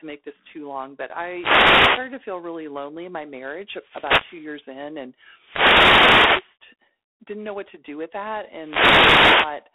to make this too long, but I, I started to feel really lonely in my marriage about two years in. And, you know, I just didn't know what to do with that. And I thought